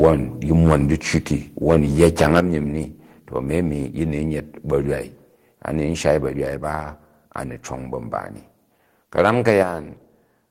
wwon yi mon diccu ti, wudu u yya kyang a myim ni to ami ami yi ni n yet ba̱rovai, a ni u shai barwai ba, a ni cong ba mba ni. Ka̱ran ka̱yaan,